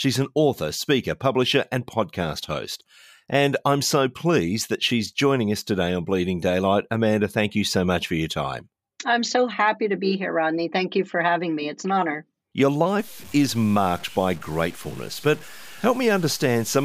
She's an author, speaker, publisher, and podcast host. And I'm so pleased that she's joining us today on Bleeding Daylight. Amanda, thank you so much for your time. I'm so happy to be here, Rodney. Thank you for having me. It's an honor. Your life is marked by gratefulness, but help me understand some